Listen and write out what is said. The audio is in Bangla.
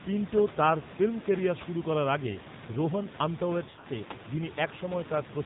পিন্টো তার ফিল্ম কেরিয়ার শুরু করার আগে, রোহান আন্তাওয়ের সাথে, যিনি এক সময়ে তার